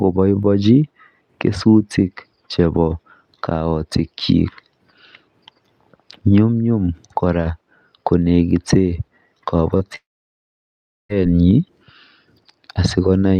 koboiboenchi kesutik chebo kaotik kyiik, nyumnyum kora konegiteen kobotindet mbarenyin asigonai